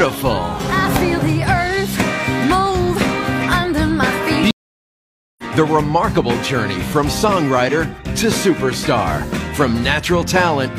beautiful. the remarkable journey from songwriter to superstar, from natural talent